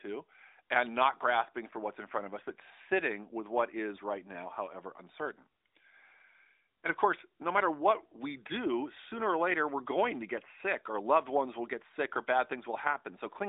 to and not grasping for what's in front of us, but sitting with what is right now, however uncertain. And of course, no matter what we do, sooner or later we're going to get sick, or loved ones will get sick, or bad things will happen. So clinging